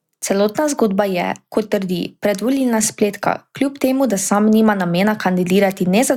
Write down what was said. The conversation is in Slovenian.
Celotna zgodba je, kot trdi, predvolilna spletka, kljub temu, da sam nima namena kandidirati ne za